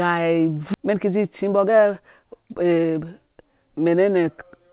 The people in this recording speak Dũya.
umɛn ki izi itsi umbɔ gɛ menena